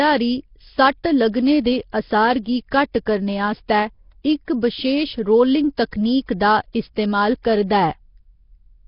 खढारी सट्ट लगने दे असार गी घट्ट करने आस्तै इक बशेश रोलिंग तकनीक दा इस्तेमाल करदा ऐ।